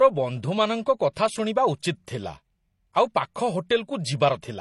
ବନ୍ଧୁମାନଙ୍କ କଥା ଶୁଣିବା ଉଚିତ ଥିଲା ଆଉ ପାଖ ହୋଟେଲକୁ ଯିବାର ଥିଲା।